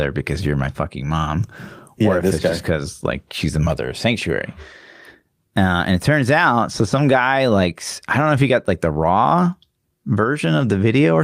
because you're my fucking mom, yeah, or if it's guy. just because like she's the mother of Sanctuary. Uh, and it turns out, so some guy like I don't know if he got like the raw version of the video or